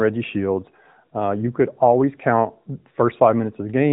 Reggie Shields uh, you could always count first five minutes of the game.